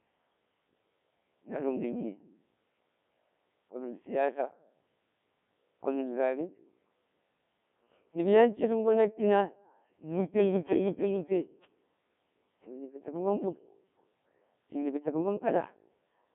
na ru̱ngke̱ nyiye ko̱du̱l siyasa ko̱du̱l zabe ni̱bi̱ yang ceroko na ki̱na lu̱tte̱ lu̱tte̱ lu̱tte̱ lu̱ttẹ ti̱b ni̱bi̱ te̱mmo̱ bu̱m ti̱b te̱mmo̱ kada,